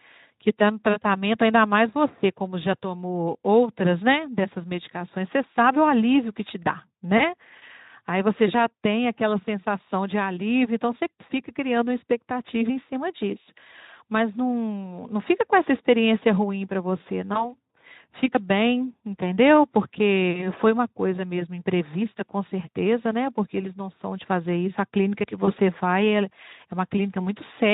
Que está no tratamento, ainda mais você, como já tomou outras, né? Dessas medicações, você sabe o alívio que te dá, né? Aí você já tem aquela sensação de alívio, então você fica criando uma expectativa em cima disso. Mas não, não fica com essa experiência ruim para você, não. Fica bem, entendeu? Porque foi uma coisa mesmo imprevista, com certeza, né? Porque eles não são de fazer isso. A clínica que você vai é é uma clínica muito